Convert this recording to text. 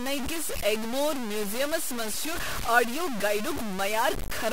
چنئی کس ایگمور میوزیمس منٛز چھ آڈیو گائیڈک معیار